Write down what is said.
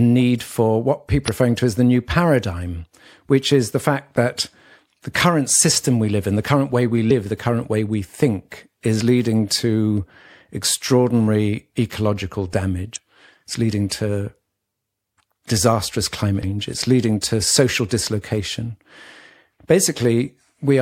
need for what people referring to as the new paradigm, which is the fact that the current system we live in, the current way we live, the current way we think is leading to extraordinary ecological damage. It's leading to disastrous climate change. It's leading to social dislocation. Basically, we